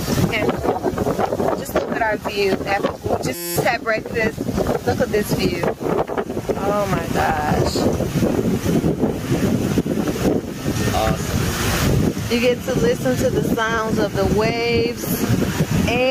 And just look at our view. After we just had breakfast, look at this view. Oh my gosh. Awesome. You get to listen to the sounds of the waves